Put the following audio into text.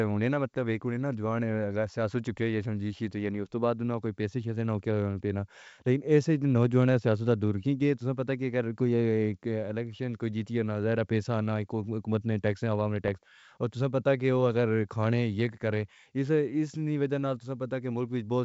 ہوئے نہ مطلب ایک جواں، سیاست میں، یعنی اس تو بعد کوئی پیسے نہ کیا نا، لیکن اسی طرح نوجوان سیاسی سے دور رہے، کیونکہ سب جانتے ہیں کہ اگر کوئی الیکشن کوی جیتے ہیں، نظر پیسا، حکومت نے ٹیکس، عوام نے ٹیکس، اور تمہیں پتہ ہے کہ وہ اگر کھانے یہ کریں، اسے اس لیے نہیں کرتے، جتنا کہ ملک بہت